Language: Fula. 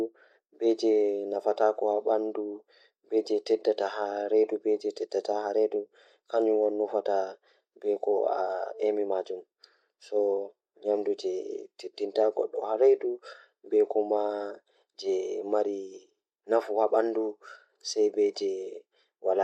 njamdi e waɗde goɗɗo naatndu, nder soɗɗi kadi daande laawol ndiyam ɗi. Njama e njoɓdi ɗi, waɗi kadi njiɗo e rewɓe ko waɗi waɗde naatndu, teeƴii heɓa hudu jeenɗi na’i, fuuɓe, kadi harande ɗi. Njoɓdi non-organic, kadi waɗi ɗi woni ɗum, ko woni waɗde ngoodi non-organic aɗaaki gollal,